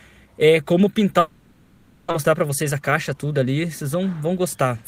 é como pintar mostrar para vocês a caixa tudo ali, vocês vão, vão gostar.